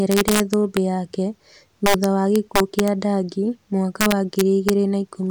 amenyereire thũmbĩ yake thutha wa gĩkuũ kĩa Dangi mwaka wa ngiri igĩrĩ na ikũmi